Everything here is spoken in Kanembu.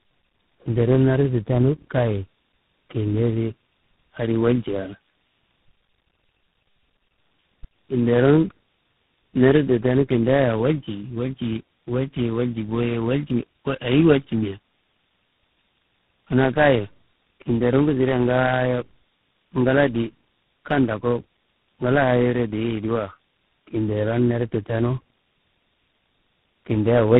naditu tenu kayi kinde di adi walcea? Kiderom naditu tenu kindea walci, Walci ye walci bo- ye ayi walcimea kanaa kayi kinderongu sire ngaayo ngla di, kan toku nglayero diyeiyediwa, kinderon neditu tenu kindea